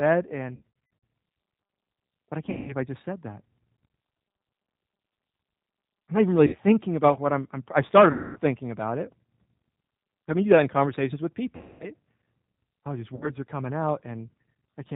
said. And, but I can't I just said that. I'm not even really thinking about what I'm, I'm I started thinking about it. I mean, you do that in conversations with people, Oh, just words are coming out, and I can't